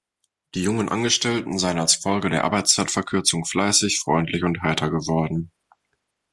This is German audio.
Die jungen Angestellten seien als Folge der Arbeitszeit-Verkürzung fleißig, freundlich und heiter geworden.